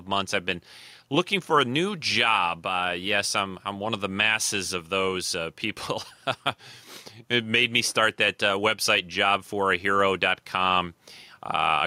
of months I've been looking for a new job. yes, I'm I'm one of the masses of those people. it made me start that uh, website jobforahero.com. Uh, a